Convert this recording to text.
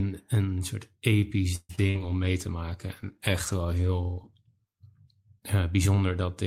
in, een soort episch ding om mee te maken. En echt wel heel bijzonder dat